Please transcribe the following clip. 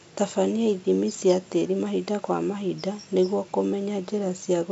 Tabania ithimi cia tĩri mahinda kwa mahinda nĩguo kũmenya njĩra cia